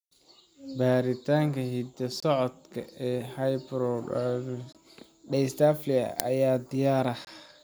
Baaritaanka hidda-socodka ee hypohidrotikabectodermalka dysplasiga ayaa diyaar ah.